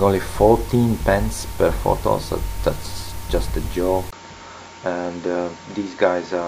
only 14 pence per photo so that's just a joke and uh, these guys